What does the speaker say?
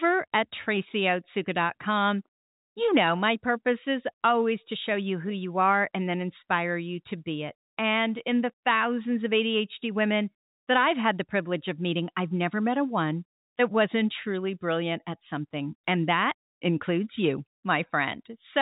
over at tracyotsuka.com. You know, my purpose is always to show you who you are and then inspire you to be it. And in the thousands of ADHD women that I've had the privilege of meeting, I've never met a one that wasn't truly brilliant at something. And that includes you, my friend. So,